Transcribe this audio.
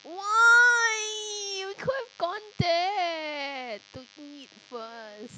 why you could gone there to eat first